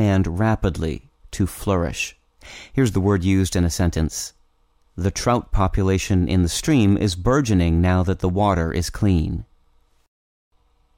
rapidly, to flourish. Here's the word used in a sentence The trout population in the stream is burgeoning now that the water is clean.